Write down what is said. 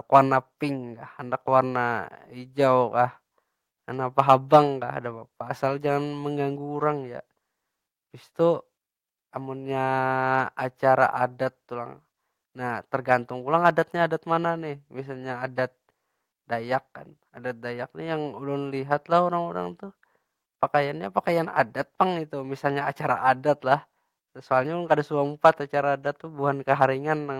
warna pink kah, handak warna hijau kah, handak behabang kah, kadapapa. Asal jangan mengganggu urang ja. Habis tu, amunnya acara adat pulang. Nah, tergantung pulang adatnya adat mana nih. Misalnya adat dayak kan. Adat dayak nih nang ulun lihat lah urang- urang tuh pakaiannya pakaian adat pang itu. Misalkan acara adat lah. Soalnya ulun kada suah umpat acara adat tuh, buhan kaharingan nang